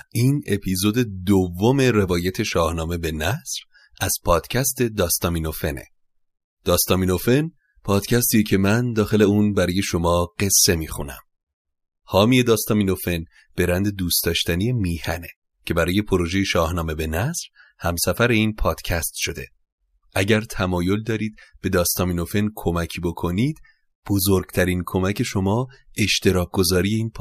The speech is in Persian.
این اپیزود دوم روایت شاهنامه به نصر از پادکست داستامینوفنه داستامینوفن پادکستی که من داخل اون برای شما قصه میخونم حامی داستامینوفن برند دوست داشتنی میهنه که برای پروژه شاهنامه به نصر همسفر این پادکست شده اگر تمایل دارید به داستامینوفن کمکی بکنید بزرگترین کمک شما اشتراک گذاری این